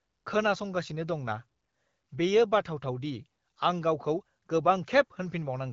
खोनासंगासिनो दं ना? बेयो बाथाव-थाव दि आं गावखौ गोबांखेब होनफिनबावनांगोन!